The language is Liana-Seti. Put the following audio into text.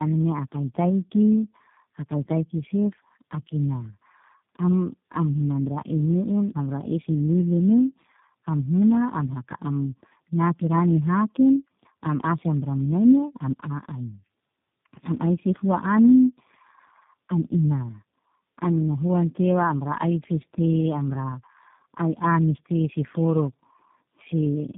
me'a taytaiki ai taytaiki sif akina. Am- am hunara ei meun amra esen luileme, am huna am haka, am nakirani hakem, am asyam ra munaini am ai aim, am ai sifua anin, am ina am ina huan tewa am amra ai fiste amra ai amiste sifuruk, si